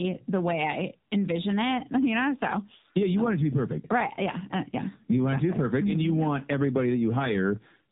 the way I envision it, you know? So Yeah, you um, want it to be perfect. Right. Yeah. Uh, yeah. You want exactly. it to be perfect mm-hmm. and you mm-hmm. want everybody that you hire